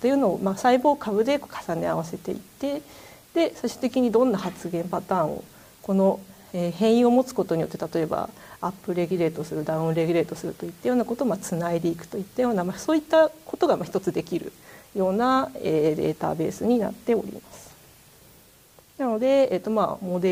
というのを、まあ、細胞株で重ね合わせていってで最終的にどんな発現パターンをこのえー、変異を持つことによって例えばアップレギュレートするダウンレギュレートするといったようなことをつないでいくといったような、まあ、そういったことが一つできるような、えー、データベースになっております。なので、えーとまあ、モデ